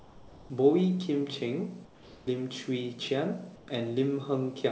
Boey Kim Cheng Lim Chwee Chian and Lim Hng Kiang